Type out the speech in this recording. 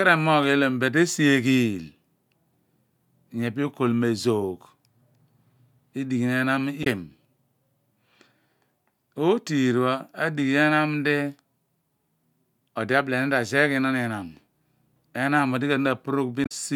imoogh elem but esi eghiil nyepe okol mo ezoogh u/ighi ni ikem otiir pho ahghi enaam di odi obile ni razeeghi ihnon ihnam ehnam mi odi ka tue ni porogh bin asiph